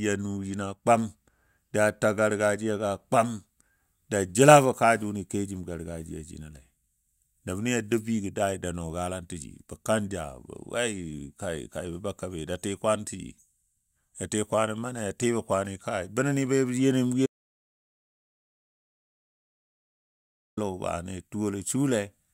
ya nu jino a kwam ja ta gargajiyago a kwam ja jəlabɔ kaa jʊni kejim gargajiya jinole nəb a dou bɨgɔ daai ja nɔɔ galan təji. Bə kanja wai kai kai bə bakabe ja tɨ kwano təji bənɔ ni be bə you nən lɔ wane tuwolɔ sule